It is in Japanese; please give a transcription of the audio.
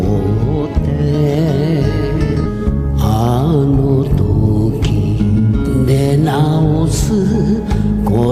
負ってあの時で直すこ